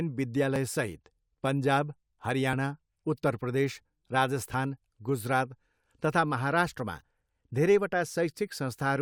विद्यालयसहित पञ्जाब, हरियाणा, उत्तर प्रदेश, राजस्थान, गुजरात तथा महाराष्ट्रमा धेरैवटा शैक्षिक संस्थाहरू